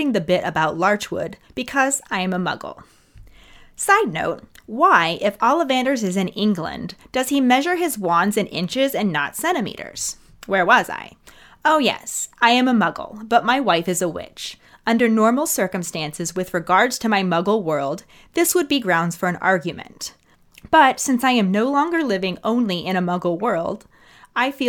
the bit about larchwood, because I am a muggle. Side note why, if Ollivanders is in England, does he measure his wands in inches and not centimeters? Where was I? Oh, yes, I am a muggle, but my wife is a witch. Under normal circumstances, with regards to my muggle world, this would be grounds for an argument. But since I am no longer living only in a muggle world, I feel